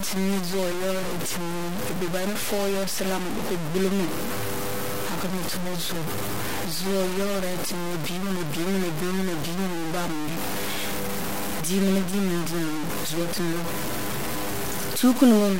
timi zuwor yoi re timi e kpo ba ene fou yoi sele-ama kpo ke gbolomo ake me tubor zuwor. zuwor yoi re tini ebimene ebimene ebimene ebimene gbamene dimene dimene dimene zuwor tini bo tii kunor mume